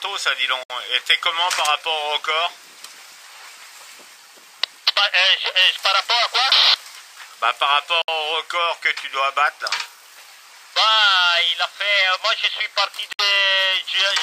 ça, dis donc. Et t'es comment par rapport au record par, euh, euh, par rapport à quoi Bah par rapport au record que tu dois battre là il a euh, Moi, je suis parti de, l'Italie,